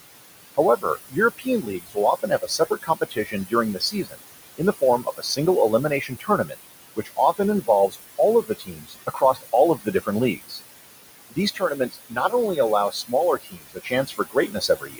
However, European leagues will often have a separate competition during the season in the form of a single elimination tournament, which often involves all of the teams across all of the different leagues. These tournaments not only allow smaller teams a chance for greatness every